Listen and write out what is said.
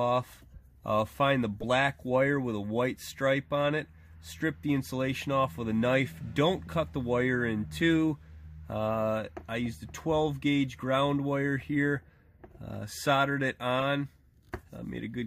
off. Uh, find the black wire with a white stripe on it. Strip the insulation off with a knife. Don't cut the wire in two uh, I used a 12 gauge ground wire here, uh, soldered it on, uh, made a good